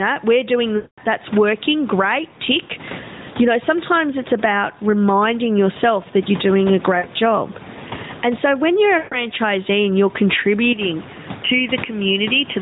that. We're doing That's working. Great. Tick. You know, sometimes it's about reminding yourself that you're doing a great job. And so when you're franchisee and you're contributing to the community, to